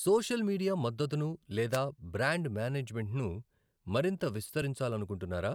Social media మద్దతును లేదా brand మేనేజ్మెంట్ను మరింత విస్తరించాలనుకుంటున్నారా?